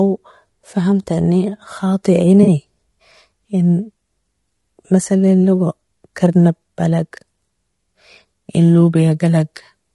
aow fahamtani khatieni, in masalinogo karnab'alag, in lobia'galag,